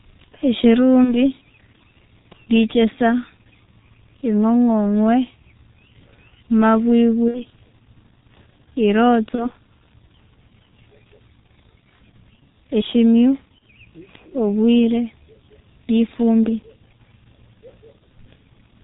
Eahirumbi, lichesa, ing'ong'ong'we, mabwibwi, irotso, eshimiyu, lifumbi.